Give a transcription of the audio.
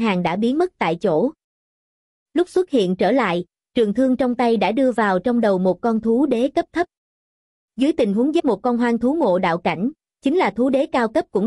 Hàng đã biến mất tại chỗ. Lúc xuất hiện trở lại, trường thương trong tay đã đưa vào trong đầu một con thú đế cấp thấp. Dưới tình huống giết một con hoang thú ngộ đạo cảnh, chính là thú đế cao cấp cũng